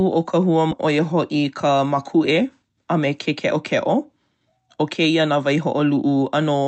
o ka hua ʻo ia hoʻi ka mākuʻe a me ke keʻokeʻo. ʻO kēia nā waihoʻoluʻu ʻano